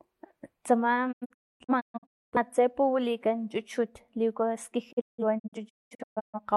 Tsama tlamank pus natse puwilikan chuchut liku skiji liwan chuchut chono